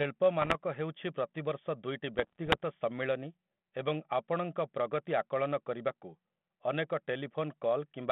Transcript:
ଶିଳ୍ପମାନକ ହେଉଛି ପ୍ରତିବର୍ଷ ଦୁଇଟି ବ୍ୟକ୍ତିଗତ ସମ୍ମିଳନୀ ଏବଂ ଆପଣଙ୍କ ପ୍ରଗତି ଆକଳନ କରିବାକୁ ଅନେକ ଟେଲିଫୋନ୍ କଲ୍ କିମ୍ବା